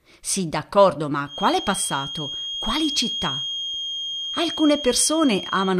Sì, d'accordo, ma quale passato? Quali città? Alcune persone amano